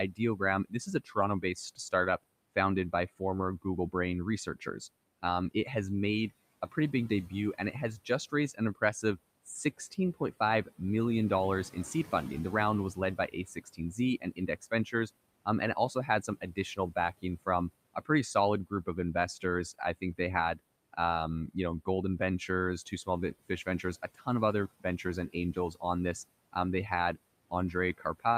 Ideogram, this is a Toronto based startup founded by former Google Brain researchers. Um, it has made a pretty big debut and it has just raised an impressive $16.5 million in seed funding. The round was led by A16Z and Index Ventures. Um, and it also had some additional backing from a pretty solid group of investors. I think they had um, you know, Golden Ventures, Two Small Fish Ventures, a ton of other ventures and angels on this. Um, they had Andrej Karpathy,